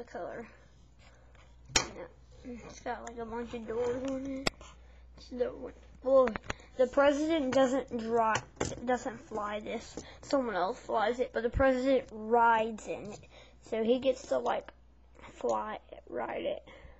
color. Yeah. It's got like a bunch of doors on it the well, the president doesn't drive, doesn't fly this. Someone else flies it, but the president rides in it, so he gets to like fly ride it.